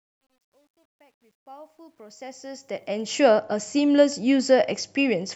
it is also packed with powerful processors that ensure a seamless user experience